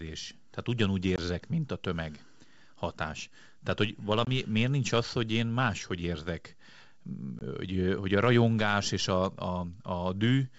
Tehát ugyanúgy érzek, mint a tömeg hatás. Tehát, hogy valami, miért nincs az, hogy én máshogy érzek? Hogy, hogy a rajongás és a, a, a dű